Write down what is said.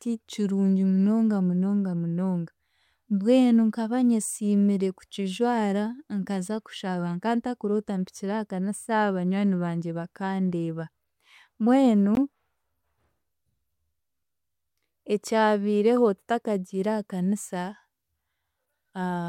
kirungi munonga, munonga, munonga, mbwenu nkaba nyesiimire kukijwara nkaza kushaba nkantakuroota mpikire aha Kanisa banywani bangye bakandeeba, mbwenu ekyabiireho tutakagiire aha Kanisa